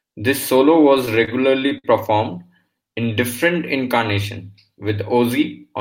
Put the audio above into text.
This solo was regularly performed, in different incarnations, with Ozzy